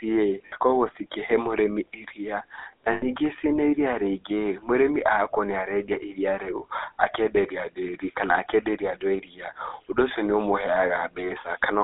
ici-ĩ cikoragwo cikĩhe mũrĩmi iria, na ningĩ ciĩna iria rĩingĩ-ĩ, mũrĩmi agakorwo nĩarendia iria rĩu, akenderia ndĩri kana akenderia andũ a iria, ũndũ ũcio nĩũmũheaga mbeca kana